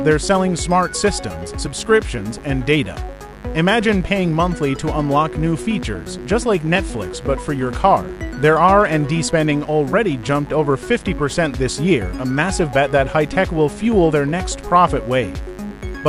they're selling smart systems, subscriptions, and data. Imagine paying monthly to unlock new features, just like Netflix but for your car. Their R&D spending already jumped over 50% this year, a massive bet that high-tech will fuel their next profit wave.